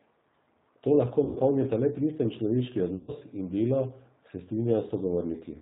To lahko napolnita le pristen človeški odnos in delo, se strinjajo sogovorniki.